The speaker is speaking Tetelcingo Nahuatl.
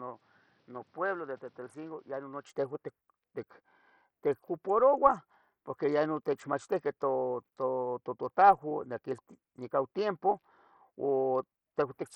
no, nopueblo de Tetelcingo ya inun nochi tehuan, tic, tic. ticcoparouah, pohqui ye non techmachtihqueh, to, to,. tototahuanen naquel, necah oh tiempo oteuh,